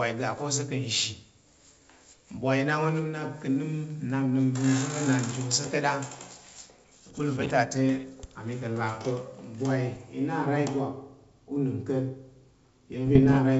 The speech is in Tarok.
mbwai ga ko oza̱ ka̱ zhi mbwai nak onəm nak kan nəm apabim va̱ nji oza̱ ka̱ ta kakul nva̱tate ma kun là pa mbwai i na ura igwak iya̱m va̱ na nya